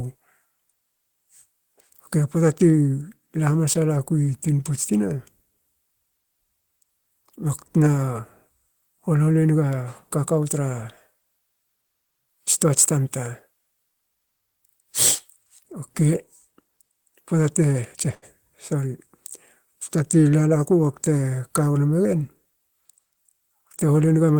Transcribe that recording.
Pota te la hamansa laku i tinputs tina. baktna holhol enga kakou trats tuats tamta okay pota ti lalaku bakte kagno megen bte hol enga